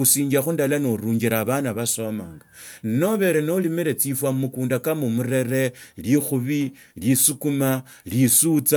okusiakha endala norungila abana basomanga nobere nolimile tsirwa mmukunda kama omurere likhubi lisukuma lisutsa